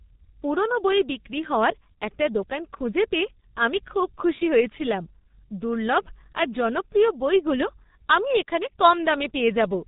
পুরনো বই বিক্রি হওয়ার একটা দোকান খুঁজে পেয়ে আমি খুব খুশি হয়েছিলাম। দুর্লভ আর জনপ্রিয় বইগুলো আমি এখানে কম দামে পেয়ে যাবো।